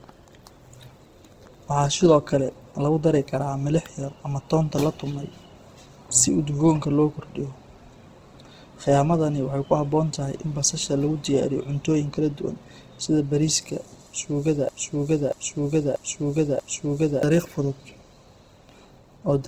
Waxaa sidoo kale lagu dari karaa milix yar ama toonta la tumay si udgoonka loo kordhiyo. Khiyamadani waxay ku habboon tahay in basasha lagu diyaariyo cuntooyin kala duwan sida bariiska, suugada dariiq fudud oo